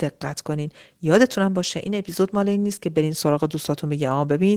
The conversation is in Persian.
دقت کنین یادتونم باشه این اپیزود مال این نیست که برین سراغ دوستاتون بگه آ ببین